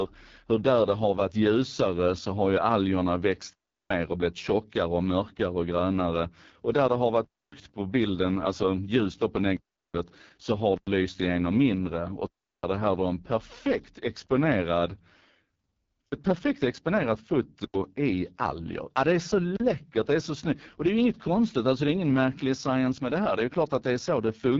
hur där det har varit ljusare så har ju algerna växt mer och blivit tjockare och mörkare och grönare. Och där det har varit mörkt på bilden, alltså ljust på negativet, så har lyst igenom mindre och det här då en perfekt exponerad ett perfekt exponerat foto i alger. Ja, det är så läckert, det är så snyggt. Och det är ju inget konstigt, alltså det är ingen märklig science med det här. Det är ju klart att det är så det